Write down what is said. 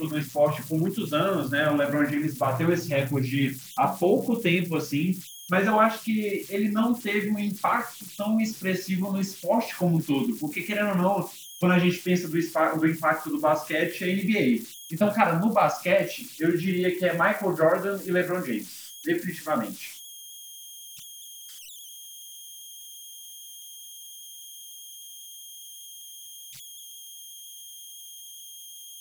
no esporte por muitos anos, né? O LeBron James bateu esse recorde há pouco tempo, assim, mas eu acho que ele não teve um impacto tão expressivo no esporte como um todo, porque, querendo ou não, quando a gente pensa do, espa, do impacto do basquete, é NBA. Então, cara, no basquete, eu diria que é Michael Jordan e LeBron James, definitivamente.